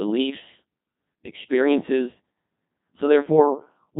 beliefs, experiences. So, therefore,